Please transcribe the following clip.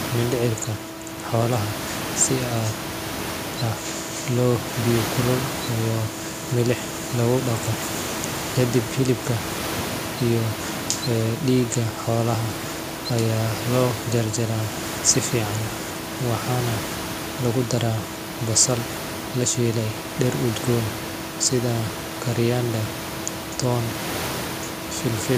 mindhicirka xoolaha si aad ah oo biyo kulul iyo milix lagu dhaqo. Kadib, hilibka iyo dhiigga xoolaha ayaa la jarjaraa si fiican, waxaana lagu daraa basal la shiiday, dhir udgoon sida koriander, toon, filfil